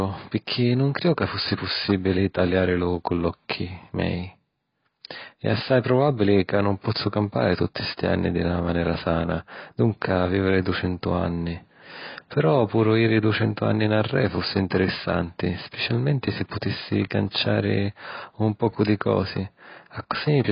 picchì nun crìju ca fussi pussìbili taliarlu cu l'occhi mei. È assai probàbili ca nun pozzu campari tutti sti anni di na manera sana, dunca vìviri ducentu anni. Però puru jiri ducentu anni nn’arre' fussi ntirissanti, spicialmenti si putissi canciari un pocu di cosi. Accussì mi